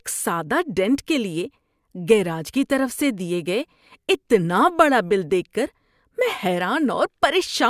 ایک سادہ ڈینٹ کے لیے گراج کی طرف سے دیے گئے اتنا بڑا بل دیکھ کر میں حیران اور پریشان